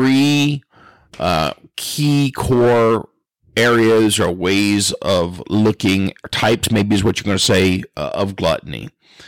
three uh, key core areas or ways of looking types maybe is what you're going to say uh, of gluttony.